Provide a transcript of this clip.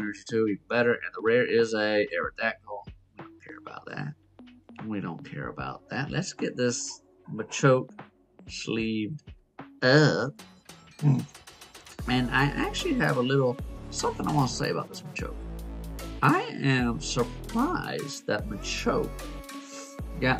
energy too. Even better. And the rare is a Aerodactyl. We don't care about that. We don't care about that. Let's get this Machoke sleeved up. Mm. And I actually have a little something I want to say about this Machoke. I am surprised that Machoke got